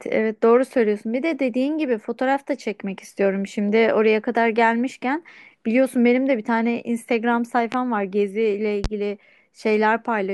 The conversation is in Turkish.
evet doğru söylüyorsun. Bir de dediğin gibi fotoğraf da çekmek istiyorum. Şimdi oraya kadar gelmişken biliyorsun benim de bir tane Instagram sayfam var. Gezi ile ilgili şeyler